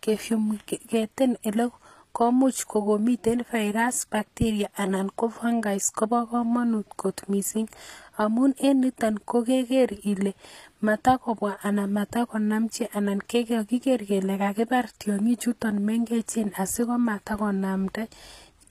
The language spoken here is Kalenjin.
elekomuch kokomiten virus bacteria ana ko fungi kobo komonut kot missing amun en niton ko keker ile matakobwa ana matqkonamchi ana keker kele kakibar tiong'ik chuton mengechen asikomatakonamda